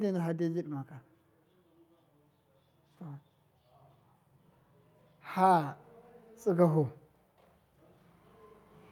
fadebi ɗɨmaka fa tsɨgafu,